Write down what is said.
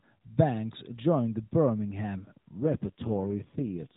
Banks joined the Birmingham Repertory Theatre.